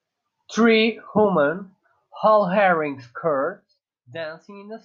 Three women, all wearing skirts, dancing in a